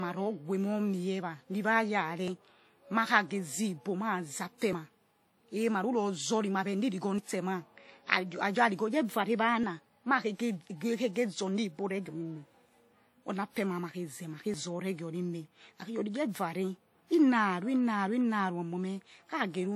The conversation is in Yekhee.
maro̠h guemoh mie wa̠ ni̠ wa ya re̠ makhaghe zi ibo̠ ma̠ ra̠ za afamai eeh ma̠ ruruo zori ma̠ vhani irigho nitsema ha ya arigho yeva-re wa na̠ ma̠ khe ghe̠ khe ghe zorni igbo̠ re ghi or ri meh oni afemai ma̠ khei zeh̠ ma khei zori re ghi ori meh he kha khe yori ye vare in̠ na̠ ru in na̠ ru̠ omo meh kha̠ ge̠h